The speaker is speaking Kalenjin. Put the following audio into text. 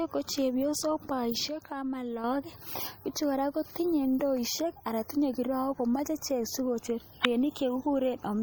kochenge[mu] bichu kora kotinye ndoishek anan tinyei karaok komach ichek sikocher njirenik chekikuren